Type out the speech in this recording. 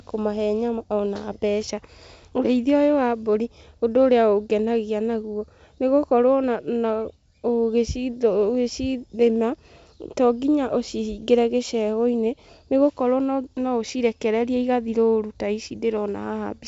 kũmahe nyama ona mbeca. Ũrĩithia ũyũ wa mbũri ũndũ ũrĩa ũngenagia naguo nĩ gũkorwo ona, ũgĩcirĩma, to nginya ũcihingĩre gĩcegũ-inĩ, nĩ gũkorwo no ũcirekererie igathiĩ rũru ta ici ndĩrona haha